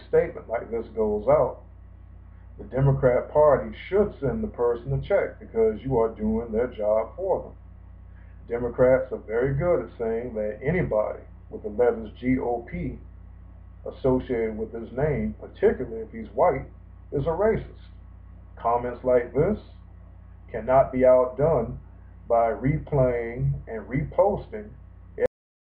statement like this goes out, the Democrat Party should send the person a check because you are doing their job for them. Democrats are very good at saying that anybody with the letters GOP associated with his name, particularly if he's white, is a racist. Comments like this cannot be outdone by replaying and reposting every racist